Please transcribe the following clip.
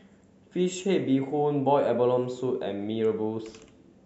fish head bee hoon boiled abalone soup and Mee rebus